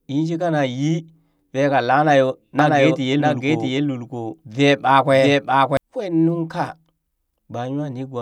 yin shi ka na yi vee ka lana yo, na ghee tii ye lul koo vee ɓaakwee kwee nunka baa nyanigoo